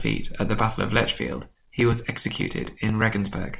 defeat at the Battle of Lechfeld, he was executed in Regensburg.